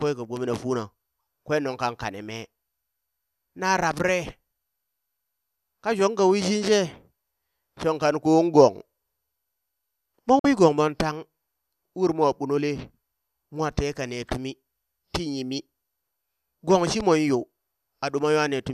kwe ka gbome na funa, kwen nung kan kane mee, na rabrare, ka shong ka wishin she, shong kan kon gong, mon wi gong mon tang ur mo ɓunole, mwan teeka ne tumi, ti yimi, gong shimon yo, a ɗuma nwa ne tumi